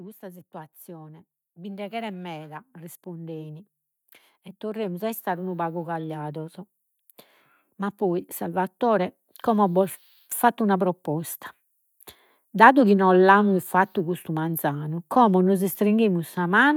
custa situazione. Binde cheret meda rispondein. E torremus a istare unu pagu. Ma poi Salvadore, como bos fatto una proposta: dadu chi no l'amus fattu custu manzanu, como nos istringhimus sa manu,